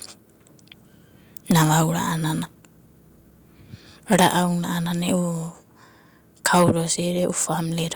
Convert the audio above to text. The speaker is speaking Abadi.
Nana vaura a'anana ra'auna a'anana e'u kauda osi e'u famlida